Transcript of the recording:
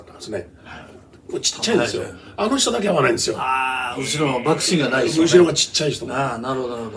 ったんですね、はい構ちっちゃいんですよ。あの人だけ合わないんですよ。ああ、後ろはバクシーがない人、ね、後ろがちっちゃい人ああ、なるほど、なる